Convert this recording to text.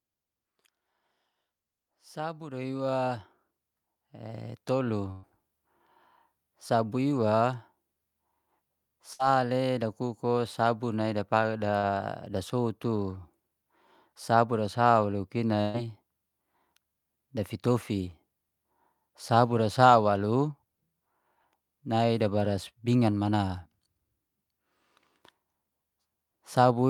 Sabur ra iwa e tolu, sabur iwa sa le sabur dapa dasow tu, sabur ra sa waluk i nai dafitofi, sabur ra sa waluk nai dabaras bingan mana. Sabur